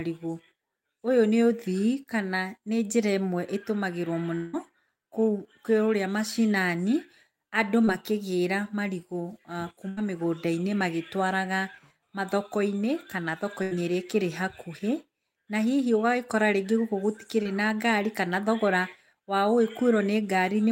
marigũ. Ũyũ nĩ ũthii kana nĩ njĩra ĩmwe ĩtũmagĩrwo mũno kũrĩa mashinani andũ makĩgĩra marigũ kuma mĩgũnda-inĩ magĩtwaraga mathoko-inĩ kana thoko-inĩ ĩrĩa ĩkĩrĩ hakuhĩ, na hihi ũgagĩkora gũtikĩrĩ na ngari kana thogora wa gũgĩkuĩrwo nĩ ngari nĩ